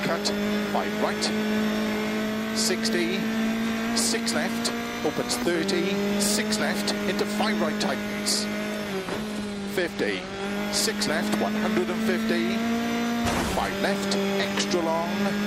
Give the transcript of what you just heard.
cut, five right, 60, six left, opens 30, six left, into five right tightens, 50, six left, 150, five left, extra long,